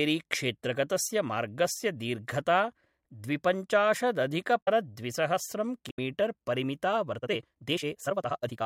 पुदुचेरीक्षेत्रगतस्य मार्गस्य दीर्घता द्विपञ्चाशदधिकपञ्चशतोत्तरद्विसहस्रं किलोमीटर् परिमिता वर्तते, देशे सर्वतः अधिका।